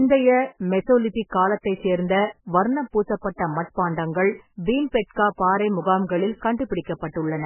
பிந்தைய மெசோலிதிக் காலத்தைச் சேர்ந்த வர்ணம் பூசப்பட்ட மட்பாண்டங்கள் பீம்பேட்கா பாறை முகாம்களில் கண்டுபிடிக்கப்பட்டுள்ளன.